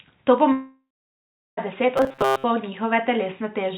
To pomeni, deset odstotkov njihove telesne teže.